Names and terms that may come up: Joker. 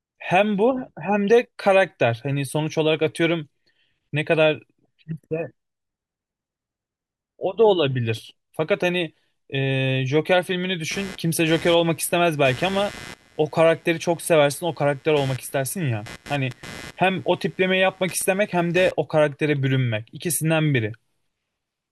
Hem bu hem de karakter. Hani sonuç olarak atıyorum ne kadar O da olabilir. Fakat hani e, Joker filmini düşün. Kimse Joker olmak istemez belki ama o karakteri çok seversin, o karakter olmak istersin ya. Hani hem o tiplemeyi yapmak istemek hem de o karaktere bürünmek. İkisinden biri.